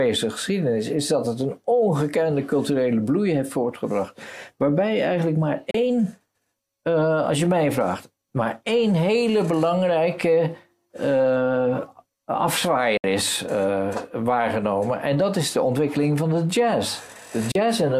geschiedenis is dat het een ongekende culturele bloei heeft voortgebracht. Waarbij eigenlijk maar één, eh, als je mij vraagt, maar één hele belangrijke eh, afzwaaier is waargenomen. En dat is de ontwikkeling van de jazz. De jazz in